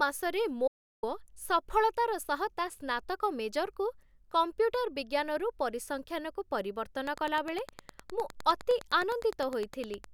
ମାସରେ ମୋ ପୁଅ ସଫଳତାର ସହ ତା' ସ୍ନାତକ ମେଜର୍‌କୁ କଂପ୍ୟୁଟର ବିଜ୍ଞାନରୁ ପରିସଂଖ୍ୟାନକୁ ପରିବର୍ତ୍ତନ କଲାବେଳେ ମୁଁ ଅତି ଆନନ୍ଦିତ ହୋଇଥିଲି।